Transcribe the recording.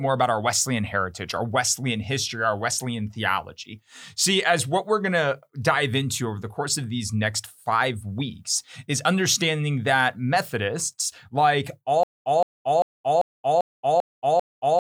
more about our Wesleyan heritage, our Wesleyan history, our Wesleyan theology. See, as what we're going to dive into over the course of these next five weeks is understanding that Methodists, like all come